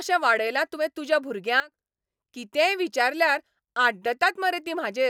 अशें वाडयलां तुवें तुज्या भुरग्यांक? कितेंय विचारल्यार आड्डतात मरे तीं म्हाजेर